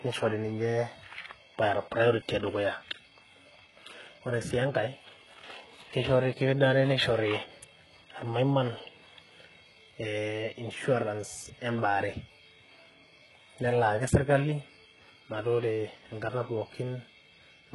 nishori ninche priority edukuya ,ore sii enkae kenare nishori ormaiman insurance embaare nelaaki sirkali metaa ore enkata pookin